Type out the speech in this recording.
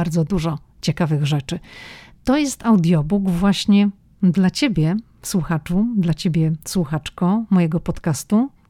bardzo dużo ciekawych rzeczy. To jest audiobook właśnie dla ciebie, słuchaczu, dla ciebie, słuchaczko mojego podcastu,